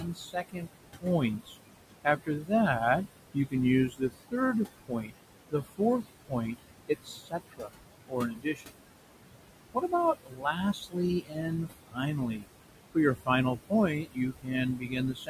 second points. After that, you can use the third point, the fourth point, etc., or in addition. What about lastly and finally? For your final point, you can begin the